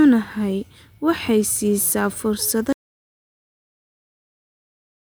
xunnahay waxay siisaa fursado dhalinyarada.